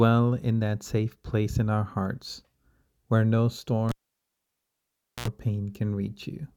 dwell in that safe place in our hearts where no storm pain can reach you.